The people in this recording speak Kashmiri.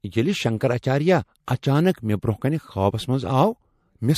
ییٚلہ شنکراچاریہ اچانک مےٚ برٛونٛہہ کنہ خوابس منٛز آو ،مےٚ